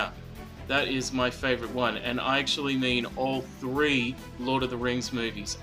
That is my favorite one, and I actually mean all three Lord of the Rings movies.